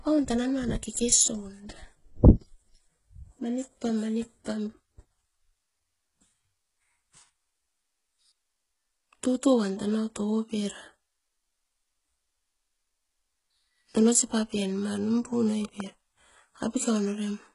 Apaun tananan kekes soun era, manip pam manip pam tutoan to-opera nono sipa pen ma nim punoi pep apikiaun orem